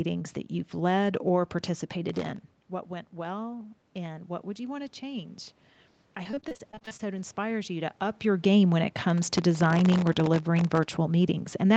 meetings that you've led or participated in. What went well and what would you want to change? I hope this episode inspires you to up your game when it comes to designing or delivering virtual meetings. And